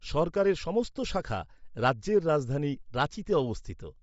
সরকারের সমস্ত শাখা রাজ্যের রাজধানী রাঁচিতে অবস্থিত।